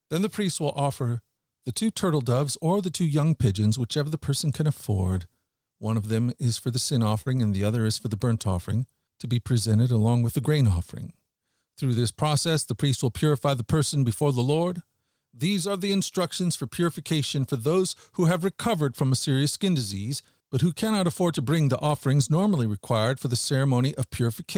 Then the priest will offer the two turtle doves or the two young pigeons, whichever the person can afford. One of them is for the sin offering and the other is for the burnt offering to be presented along with the grain offering. Through this process, the priest will purify the person before the Lord. These are the instructions for purification for those who have recovered from a serious skin disease, but who cannot afford to bring the offerings normally required for the ceremony of purification.